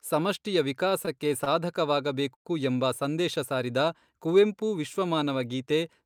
ಸಮಷ್ಟಿಯ ವಿಕಾಸಕ್ಕೆ ಸಾಧಕವಾಗಬೇಕು ಎಂಬ ಸಂದೇಶ ಸಾರಿದ ಕುವೆಂಪು ವಿಶ್ವಮಾನವ ಗೀತೆ